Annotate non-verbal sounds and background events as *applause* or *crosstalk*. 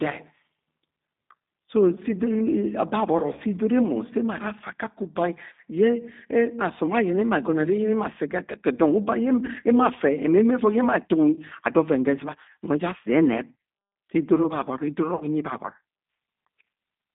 yẹ, so si *unintelligible* babọrọ si idoro emo sẹ emo ara afẹ akakẹ uba yẹ *hesitation* asọm ayene emo agọnọ arẹ emo assẹ ga akakẹ dọng uba yẹ emo afẹ ẹma emo ẹvọi yẹ emo atungi ada oven ga ẹzɨba nwẹ jẹ asi ẹnẹp si idoro baboro, idoro inyi babọrọ.